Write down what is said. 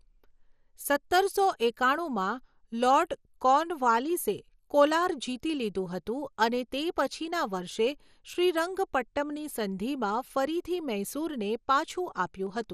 સત્તરસો એકાણુંમાં, લોર્ડ કોર્નવાલીસે કોલાર જીતી લીધું હતું અને તે પછીના વર્ષે શ્રીરંગપટ્ટમની સંધિમાં ફરીથી મૈસૂરને પાછું આપ્યું હતું.